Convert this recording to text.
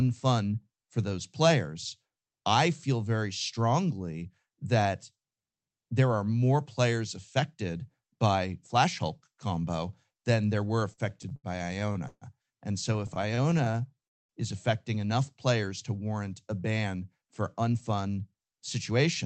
unfun for those players, I feel very strongly that there are more players affected by Flash Hulk combo than there were affected by Iona. And so if Iona is affecting enough players to warrant a ban for unfun situations,